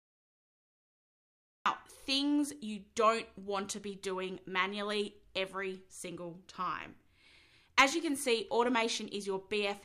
Now, things you don't want to be doing manually every single time. As you can see, automation is your BFF